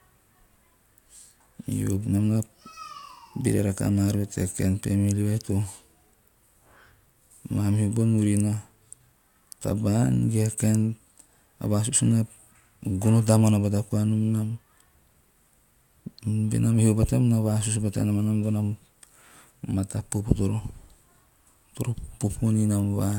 nam na beera rakaha maa roho tea kaen 'family' vai to mamiha bon, murina taba ann ge a kaen a vasusu na gono tamuana bata koa nom nam. Benam hio bata nom na vasusu bata nom anam bona matapaku toro popo ninam vaan,